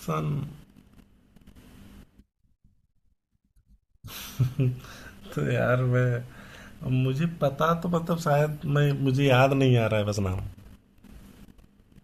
option तो यार मैं मुझे पता तो मतलब शायद मैं मुझे याद नहीं आ रहा है बस नाम